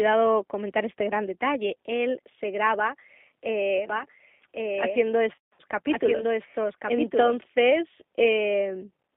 olvidado comentar este gran detalle, él se graba eh, haciendo estos capítulos. Entonces, eh,